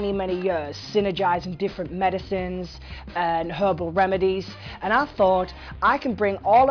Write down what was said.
many years, synergizing different medicines and herbal remedies, and I thought I can bring all